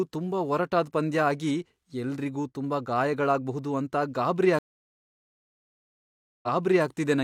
ತುಂಬಾ ಒರಟಾದ್ ಪಂದ್ಯ ಆಗಿ ಎಲ್ರಿಗೂ ತುಂಬಾ ಗಾಯಗಳಾಗ್ಬಹುದು ಅಂತ ಗಾಬ್ರಿ ಆಗ್ತಿದೆ